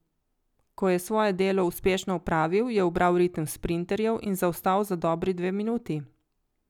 Ko je svoje delo uspešno opravil, je ubral ritem sprinterjev in zaostal za dobri dve minuti.